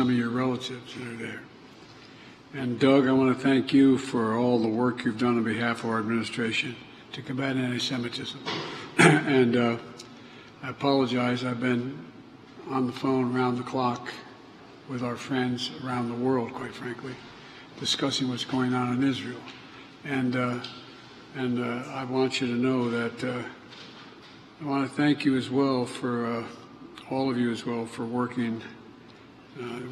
of your relatives that are there. And Doug, I want to thank you for all the work you've done on behalf of our administration to combat anti Semitism. and uh, I apologize, I've been on the phone round the clock with our friends around the world, quite frankly, discussing what's going on in Israel. And, uh, and uh, I want you to know that uh, I want to thank you as well for uh, all of you as well for working uh, the